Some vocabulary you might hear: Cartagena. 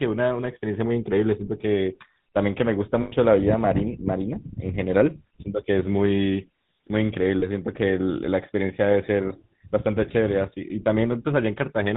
que una, una experiencia muy increíble, siento que también que me gusta mucho la vida marín marina en general, siento que es muy, muy increíble, siento que el- la experiencia debe ser... Bastante chévere, así. Y también, pues allá en Cartagena,